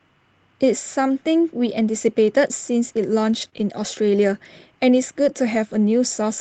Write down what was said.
it's something we anticipated since IT launched in Australia and it's good to have A new source